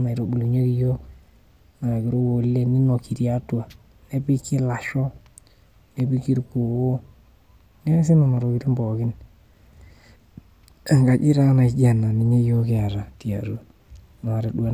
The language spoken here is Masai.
ena itubulunyeki yiok na kirowua oleng, ninoki tiatua, nepiki lasho, nepiki irkuo, neesi nena tokiting pookin. Enkaji taa naija ena ninye yiok kiata tiatua. Natodua